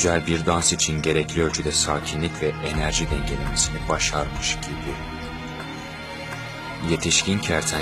Güzel bir dans için gerekli ölçüde sakinlik ve enerji dengelemesini başarmış gibi. Yetişkin kertenkele